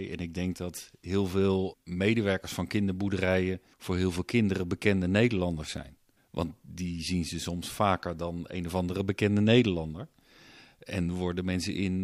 En ik denk dat heel veel medewerkers van kinderboerderijen voor heel veel kinderen bekende Nederlanders zijn. Want die zien ze soms vaker dan een of andere bekende Nederlander. En worden mensen in